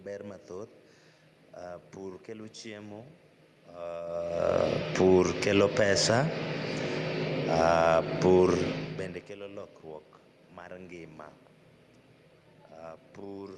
giber mathoth, pur kelo chiemo , pur kelo pesa pur kelo lokruok mar ngima. Pur